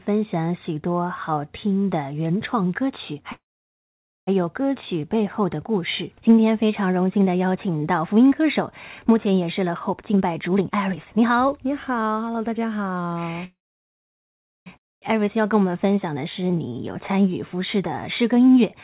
分享许多好听的原创歌曲，还有歌曲背后的故事。今天非常荣幸的邀请到福音歌手，目前也是了 Hope 敬拜主领 Aris。你好，你好，Hello，大家好。艾瑞斯要跟我们分享的是，你有参与服饰的诗歌音乐。